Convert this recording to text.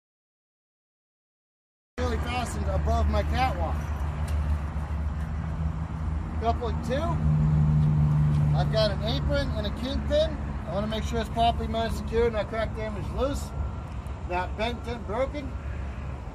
securely fastened above my catwalk. Coupling two. I've got an apron and a kingpin. I want to make sure it's properly mounted secured, not crack damaged loose, not bent and broken.